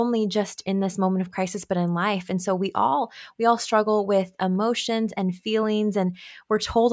only just in this moment of crisis but in life and so we all we all struggle with emotions and feelings and we're told